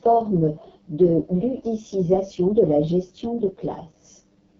forme de ludicisation de la gestion de classe.